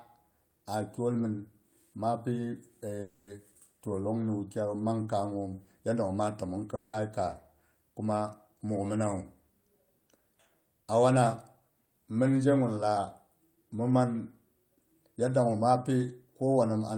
a kyol min mapi kyokong ni wukyai yom mang kamom yandagu ma tomong khikal kaah kuma mugh minawu. Awana min je gun lah min man yadok gu ma pi ko wan nom and